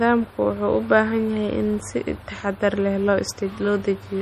Nidaamka wuxuu u baahan yahay in si taxadar leh loo dejiyo.